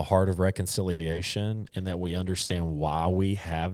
heart of reconciliation and that we understand why we have